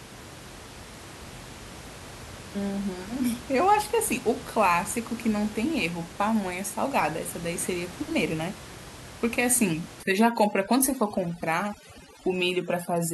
Uhum. Eu acho que assim, o clássico que não tem erro, pamonha salgada, essa daí seria primeiro, né? Porque assim, você já compra, quando você for comprar o milho para